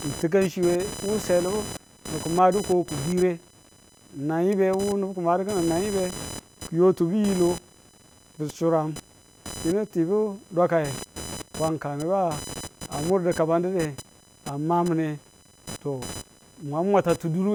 ti̱kanchi we wu selebu we kimadu ko ki̱bwire nam yibe wu nubu kimadu kinang nam yibe kiyoto bwi lo ki̱surang yinu tibe dwakaye kwan ka nubu a mur di̱kabandudu ye, a ma mune to mwa mwata ti duru